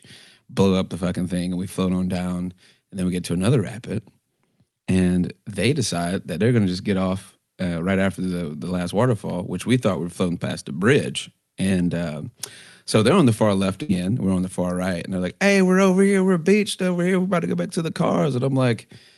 blow up the fucking thing, and we float on down. And then we get to another rapid, and they decide that they're going to just get off uh, right after the, the last waterfall, which we thought we were floating past the bridge. And uh, so they're on the far left again. We're on the far right. And they're like, hey, we're over here. We're beached over here. We're about to go back to the cars. And I'm like,